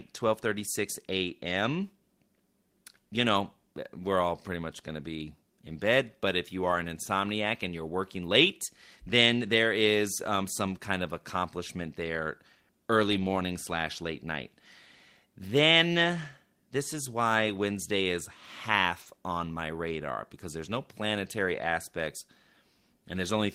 12:36 a.m. You know, we're all pretty much going to be in bed, but if you are an insomniac and you're working late, then there is um, some kind of accomplishment there early morning slash late night. Then this is why Wednesday is half on my radar because there's no planetary aspects and there's only